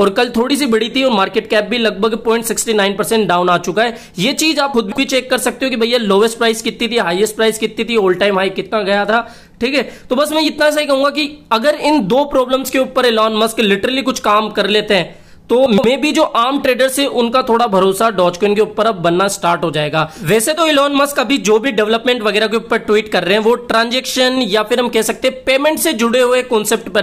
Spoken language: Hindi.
और कल थोड़ी सी बड़ी थी और मार्केट कैप भी लगभग पॉइंट डाउन आ चुका है ये चीज़ आप खुद भी चेक कर सकते हो कि भैया लोवेस्ट प्राइस कितनी थी हाइएस्ट प्राइस कितनी थी ऑल टाइम हाई कितना गया था ठीक है तो बस मैं इतना सही कहूंगा कि अगर इन दो प्रॉब्लम्स के ऊपर एलॉन मस्क लिटरली कुछ काम कर लेते हैं तो मे भी जो आम ट्रेडर से उनका थोड़ा भरोसा डॉजकॉइन के ऊपर अब बनना स्टार्ट हो जाएगा वैसे तो इलोन मस्क अभी जो भी डेवलपमेंट वगैरह के ऊपर ट्वीट कर रहे हैं वो ट्रांजेक्शन या फिर हम कह सकते हैं पेमेंट से जुड़े हुए कॉन्सेप्ट पर